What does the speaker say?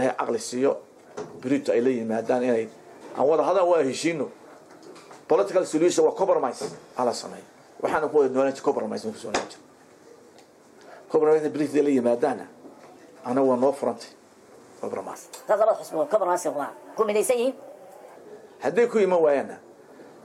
ilaahay caqli siiyo brito ay la yimaadaan inay aan wada hadaan waa heshiino political solution waa compromise ala sameeya waxaana ku wada noolaan jir compromise ku soo noolaan jir compromise briefda la yimaadaana ana waa noo furantay compromise saas labada xusbi compromise waa ku midaysan yihiin hadday ku iman waayaanna